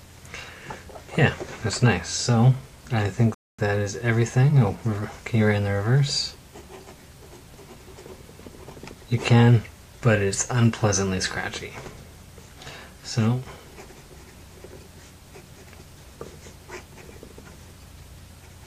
Yeah, that's nice. So, I think that is everything. Oh, can you write in the reverse. You can, but it's unpleasantly scratchy. So,